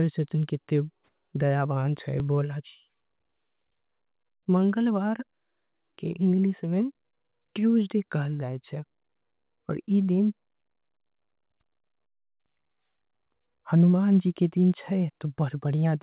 करे छे की उ कतना महान छे। मंगलवार के इंग्लिश में ट्यूजडे कहे जाय छीये।